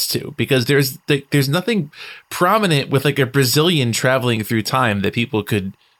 to because there's there's nothing prominent with like a Brazilian traveling through time that people could